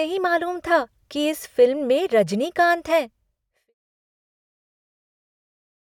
नहीं मालूम था कि इस फिल्म में रजनीकांत हैं। फिल्म में उनकी एंट्री ने मुझे